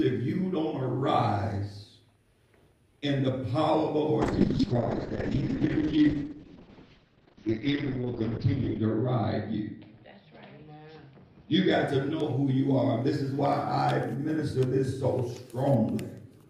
if you don't arise in the power of the Lord Jesus Christ that he's given you, the enemy will continue to ride you. You got to know who you are. This is why I minister this so strongly.